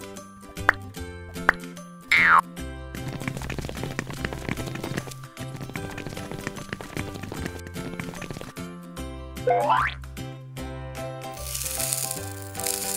you